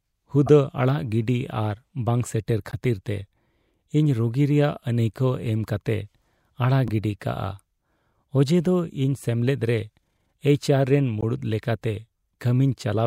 ᱦᱩᱫᱟᱹ ᱟᱲᱟᱜ ᱜᱤᱰᱤ ᱟᱨ ᱵᱟᱝ ᱥᱮᱴᱮᱨ ᱠᱷᱟᱹᱛᱤᱨᱛᱮ ᱤᱧ ᱨᱟᱹᱜᱤ ᱨᱮᱭᱟᱜ ᱟᱹᱱᱟᱹᱭᱠᱟᱣ ᱮᱢ ᱠᱟᱛᱮᱭ ᱟᱲᱟᱜ ᱜᱤᱰᱤ ᱠᱟᱜᱼᱟ ᱚᱡᱮᱫᱚ ᱤᱧ ᱜᱮ ᱥᱮᱢᱞᱮᱫ ᱨᱮ ᱮᱭᱤᱪ ᱟᱨ ᱨᱮᱱ ᱢᱩᱲᱩᱫ ᱞᱮᱠᱟᱛᱮ ᱠᱟᱹᱢᱤᱧ ᱪᱟᱞᱟᱣ